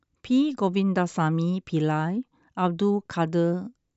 P Govindasamy Pillai Abdul Kadir